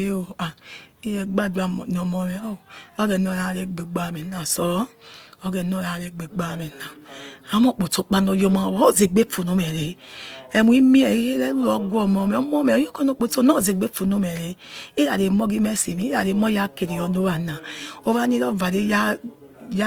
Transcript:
ha he khegbadoa normor me o oghena or raregbege amina sor oghena ora re gbebamina ha moi okpotsi oka nor your ma owa ozegbe funomere emiimie ikhere guomomeh omomeh yekhion okpotso na ozegbe funomere irate moghuesim irate emorakereono onowana owaniri vare